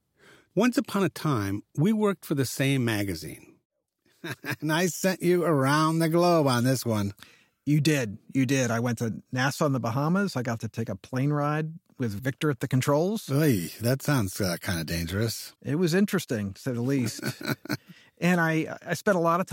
Once upon a time, we worked for the same magazine. and I sent you around the globe on this one. You did. You did. I went to Nassau in the Bahamas. I got to take a plane ride with Victor at the controls. Oy, that sounds uh, kind of dangerous. It was interesting, to say the least. and I, I spent a lot of